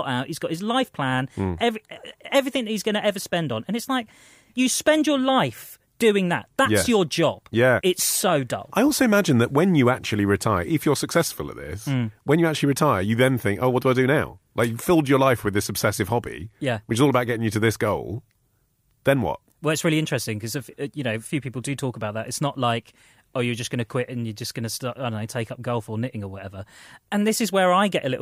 lot out. He's got his life plan, mm. every, everything that he's going to ever spend on, and it's like you spend your life doing that. That's yes. your job. Yeah. It's so dull. I also imagine that when you actually retire, if you're successful at this, mm. when you actually retire, you then think, oh, what do I do now? Like you filled your life with this obsessive hobby, yeah. which is all about getting you to this goal. Then what? Well, it's really interesting because uh, you know, a few people do talk about that. It's not like, oh, you're just going to quit and you're just going to start, I don't know, take up golf or knitting or whatever. And this is where I get a little